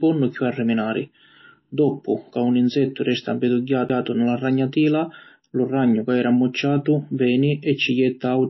ponnu chiù arriminari. Doppu ca un insettu resta mpidugghiatu nni la ragnatila, lu ragnu ca era ammucciatu, veni e ci jetta àutra